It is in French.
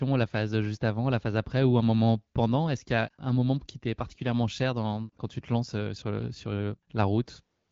la phase juste avant, la phase après ou un moment pendant Est-ce qu'il y a un moment qui t'est particulièrement cher quand tu te lances euh, sur, le, sur la route